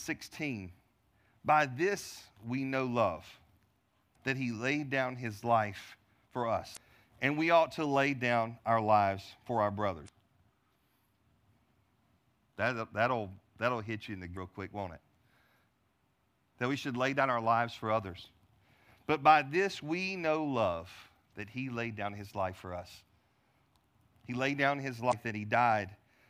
16. By this we know love that he laid down his life for us. And we ought to lay down our lives for our brothers. That, that'll, that'll hit you in the real quick, won't it? That we should lay down our lives for others. But by this we know love, that he laid down his life for us. He laid down his life, that he died